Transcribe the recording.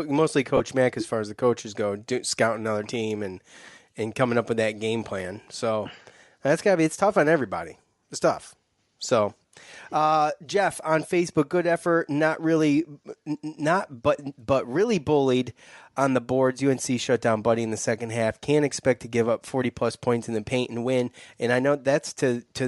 mostly Coach Mac as far as the coaches go, do, scouting another team and and coming up with that game plan. So that's gotta be it's tough on everybody. It's tough. So uh, Jeff on Facebook, good effort. Not really, not but but really bullied on the boards. UNC shut down Buddy in the second half. Can't expect to give up forty plus points in the paint and win. And I know that's to to